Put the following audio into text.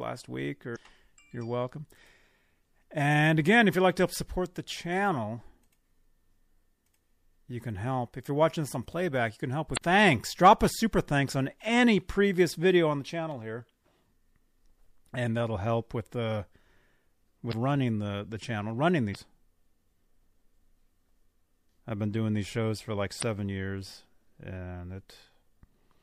last week You're welcome. And again, if you'd like to help support the channel, you can help. If you're watching this on playback, you can help with thanks. Drop a super thanks on any previous video on the channel here, and that'll help with the with running the the channel, running these I've been doing these shows for like seven years, and it